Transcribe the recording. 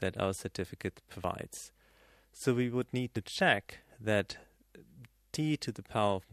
that our certificate provides. So we would need to check that t to the power of